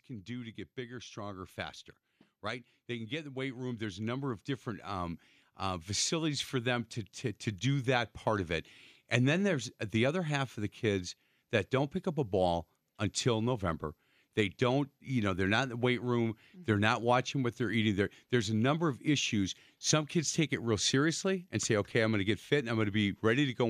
can do to get bigger, stronger, faster. Right? They can get in the weight room. There's a number of different um, uh, facilities for them to, to to do that part of it. And then there's the other half of the kids that don't pick up a ball until November they don't, you know, they're not in the weight room. Mm-hmm. They're not watching what they're eating. There, there's a number of issues. Some kids take it real seriously and say, okay, I'm going to get fit and I'm going to be ready to go